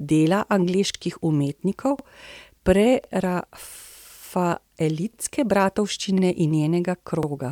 dela angleških umetnikov prerafaelitske bratovščine in njenega kroga.